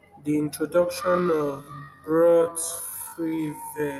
The introduction of brought free